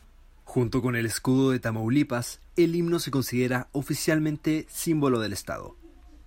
Junto con el Escudo de Tamaulipas, el himno se considera oficialmente símbolo del estado.